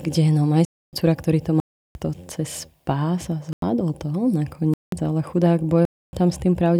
kde, no. Mali kocúra, ktorý to mal takto cez pás a zvládol to nakoniec, ale chudák bojoval tam s tým